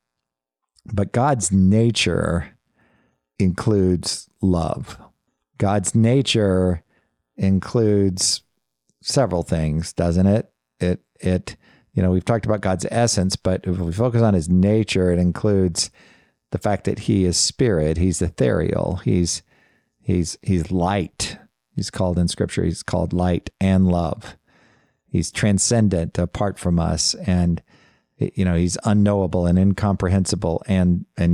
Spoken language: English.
But God's nature includes love. God's nature includes several things, doesn't it? It it you know, we've talked about God's essence, but if we focus on his nature, it includes the fact that he is spirit, he's ethereal, he's he's he's light. He's called in scripture, he's called light and love. He's transcendent apart from us and you know, he's unknowable and incomprehensible and and